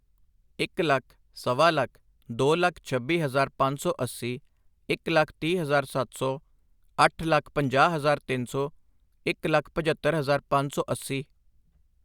ਇਕ ਲੱਖ, ਸਵਾ ਲੱਖ, ਦੋ ਲੱਖ ਛੱਬੀ ਹਜ਼ਾਰ ਪੰਜ ਸੌ ਅੱਸੀ, ਇੱਕ ਲੱਖ ਤੀਹ ਹਜ਼ਾਰ ਸੱਤ ਸੌ, ਅੱਠ ਲੱਖ ਪੰਜਾਹ ਹਜ਼ਾਰ ਤਿੰਨ ਸੌ, ਇੱਕ ਲੱਖ ਪਝੱਤਰ ਹਜ਼ਾਰ ਪੰਜ ਸੌ ਅੱਸੀ